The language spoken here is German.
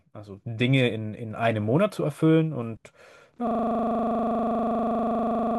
also Dinge in, in einem Monat zu erfüllen. Und ja,